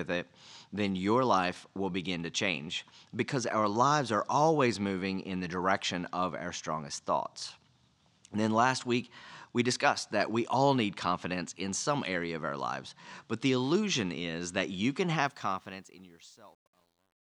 with it, then your life will begin to change because our lives are always moving in the direction of our strongest thoughts. And then last week, we discussed that we all need confidence in some area of our lives, but the illusion is that you can have confidence in yourself alone.